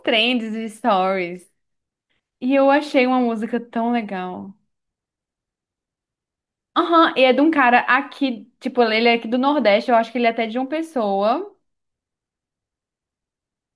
trends de stories, e eu achei uma música tão legal. Aham, e é de um cara aqui, tipo, ele é aqui do Nordeste, eu acho que ele é até de uma pessoa.